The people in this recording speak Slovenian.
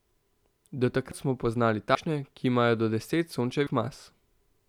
Do takrat smo poznali takšne, ki imajo do deset Sončevih mas.